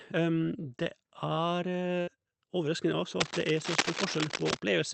Det er overraskende også at det er så stor forskjell på opplevelse